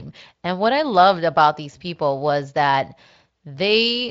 And what I loved about these people was that they